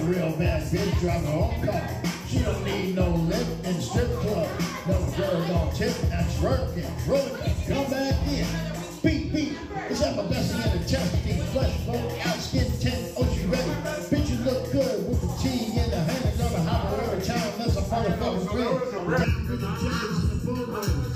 real bad bitch, drive her own car. She don't need no lip and strip club. No girl don't tip, that's working. Throw it back, come back in. Beat, beat. It's up my blessing in the chest, deep flesh, floating out, skin tent, oh she ready. Bitch, you look good with the tea in the hand. Another hopper every child, that's a motherfucking friend. Down with the jazz in the bulldogs